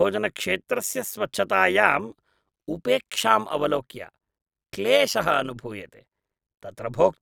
भोजनक्षेत्रस्य स्वच्छतायाम् उपेक्षाम् अवलोक्य क्लेशः अनुभूयते, तत्र भोक्तुं